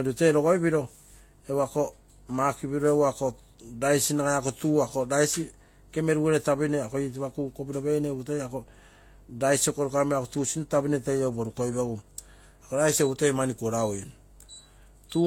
meru toi logoipiro egu ako makipiro egu ako rice nagai ako tuu ako rice nke meru tapine ako itupa kopiro peine egu toi ako rice korokaramige toi ako tuu simoto tapine toi egu porukoipegu rice egu toi mani kuraui. Tuu